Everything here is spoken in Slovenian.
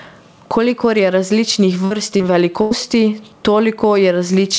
Kolikor je različnih vrst in velikosti, toliko je različnih